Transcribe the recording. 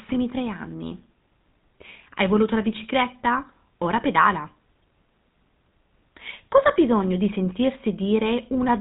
prossimi tre anni. Hai voluto la bicicletta? Ora pedala. Cosa ha bisogno di sentirsi dire una